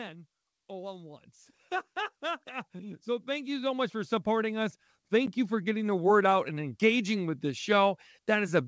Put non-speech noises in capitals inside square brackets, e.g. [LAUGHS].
10 all at once. [LAUGHS] [LAUGHS] so thank you so much for supporting us. Thank you for getting the word out and engaging with this show. That is the